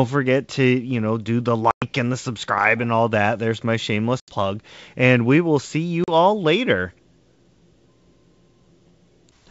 forget to, you know, do the like and the subscribe and all that. There's my shameless plug. And we will see you all later.